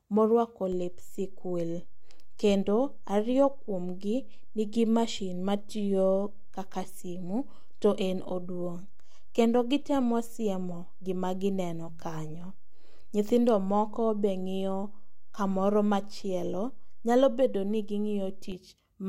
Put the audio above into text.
morwako lep sikul, kendo ariyo kuom gi nigi mashin ma tiyo kaka simu to en oduong'. Kendo gitemo siemo gima gineno kanyo, nyithindo moko be ng'iyo kamoro machielo. Nyalo bedo ni ging'iyo tich